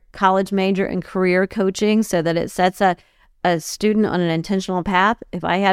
college major and career coaching so that it sets a, a student on an intentional path, if I had